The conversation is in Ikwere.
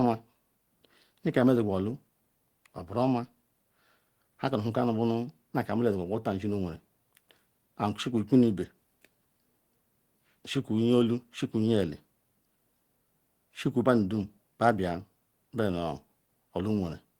nyeka me jiqu olu oburuoma nha ka nu ohu anu kobo azigu ogbota nzi nu nweren asuku iku nu ibe suku nye olu suku nye eli suju badu dum be bia nu be nu olu nweren